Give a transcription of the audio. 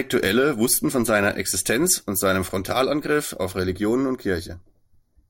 Intellektuelle wussten von seiner Existenz und seinem Frontalangriff auf Religionen und Kirche.